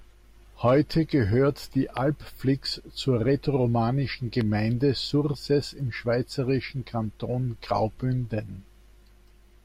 Heute gehört die Alp Flix zur rätoromanischen Gemeinde Surses im schweizerischen Kanton Graubünden.